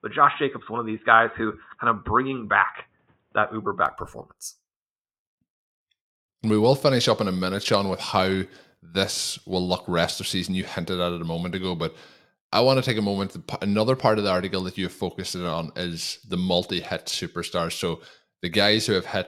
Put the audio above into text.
But Josh Jacobs, one of these guys who kind of bringing back that Uber back performance. We will finish up in a minute, Sean, with how this will look rest of season. You hinted at it a moment ago, but I want to take a moment. Another part of the article that you have focused on is the multi hit superstars. So the guys who have hit